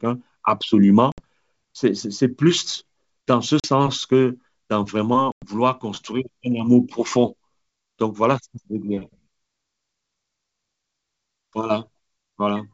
quelqu'un, absolument. C'est c'est- c'est plus dans ce sens que dans vraiment vouloir construire un amour profond. Donc voilà ce que je veux dire. Voilà, voilà.